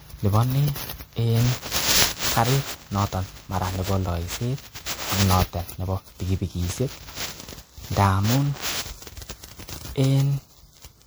keliponi en karit noton mara nebo looiset ak noton nebo pikipikishek ngamun en